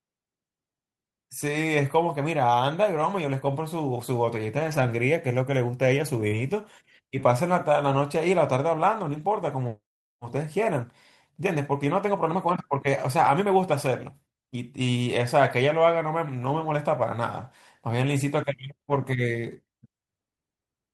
sí, es como que mira, anda, broma, yo les compro su, su botellita de sangría, que es lo que le gusta a ella, su vinito, y pasen la, ta- la noche ahí, la tarde hablando, no importa, como ustedes quieran, ¿entiendes? Porque yo no tengo problema con eso, porque, o sea, a mí me gusta hacerlo, y, y o sea, que ella lo haga no me, no me molesta para nada, más bien le incito a que, porque,